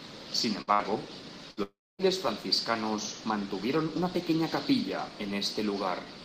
Sin embargo, los frailes franciscanos mantuvieron una pequeña capilla en este lugar.